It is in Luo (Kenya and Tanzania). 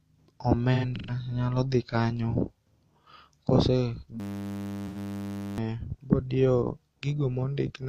omenda nyadhi kanyo kosedio ba odio gigo mondikne